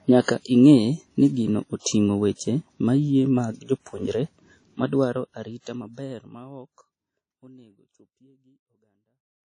Nyaka ing'e ni gino oting'o weche maiye mag jopuonjre madwar arita maber maok onego chopie gi oganda